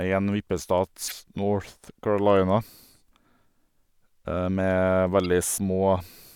én vippestat, North Carolina, med veldig små